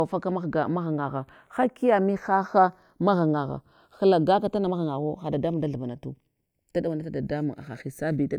faka mahga maghangagha, hakiya mihaha maghangagha hlagakatana maghangaghuwo, ha dadamun da thavanatu, da ɗauwanata